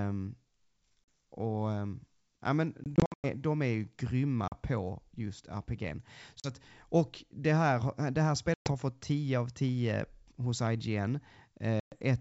Um, och um, ja, men de, är, de är ju grymma på just RPG. Så att, och det här, det här spelet har fått 10 av 10 hos IGN. Eh, ett